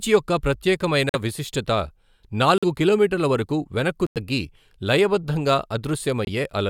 యొక్క ప్రత్యేకమైన విశిష్టత నాలుగు కిలోమీటర్ల వరకు వెనక్కు తగ్గి లయబద్ధంగా అదృశ్యమయ్యే